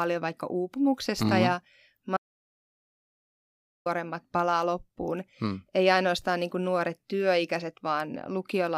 paljon vaikka uupumuksesta mm-hmm. ja nuoremmat palaa loppuun. Mm. Ei ainoastaan niin kuin nuoret työikäiset, vaan lukiolaiset,